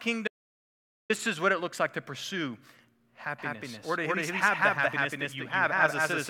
kingdom this is what it looks like to pursue happiness, or to at least have the happiness that you have as a citizen